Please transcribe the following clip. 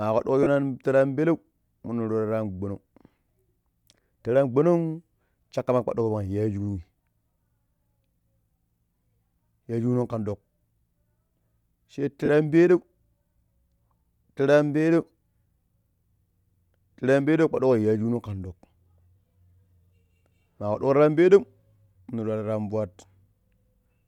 ma kwadugo tere ann pelau munu ru tere an angbonong, tere angbonong caƙƙai kpaƙuƙo pang yajukunun yajukukuk ƙan ɗoƙi. She tere an pedeu, tere anpeɗue kpaɗuƙo tere an pedau kwadugo yashi kunung kan ɗoƙ ma kpaɗugo tere an pedau minu ru, tere an fwat,